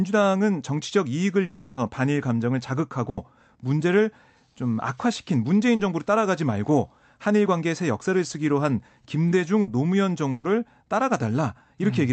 민주당은 정치적 이익을 반일 감정을 자극하고 문제를 좀 악화시킨 문재인 정부를 따라가지 말고 한일 관계에서 역사를 쓰기로 한 김대중 노무현 정부를 따라가 달라. 이렇게 음. 얘기를